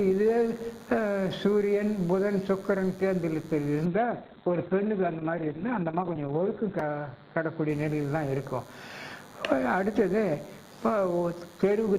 இது சூரியன் புதன் சுக்கரன் கேந்திரத்தில் இருந்தால் ஒரு பெண்ணுக்கு அந்த மாதிரி இருந்தால் அந்த மாதிரி கொஞ்சம் ஒழுக்கம் க கடக்கூடிய நிலையில் தான் இருக்கும் அடுத்தது இப்போ தெருவுக்கு